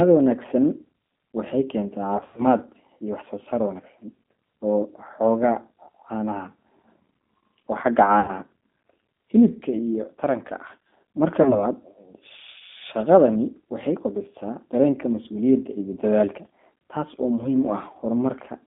wanagsan waxay kenta cafimad iyo wax sosaar wanagsan, oo xogaa canaxa wa xagaa canaxa, xilibka iyo taranka ah, marka lawad shagadani waxay kobcisa darenka masuliyada iyo daadalka, taas o muxiim u ah, xormarka